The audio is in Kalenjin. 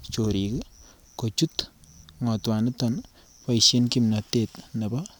chorik kochut ngotwa niton ni boishen kimnotet nebo